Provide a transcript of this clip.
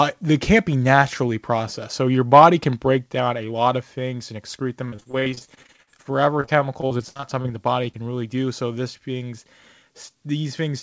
they can't be naturally processed. So your body can break down a lot of things and excrete them as waste forever chemicals. It's not something the body can really do. So this things, these things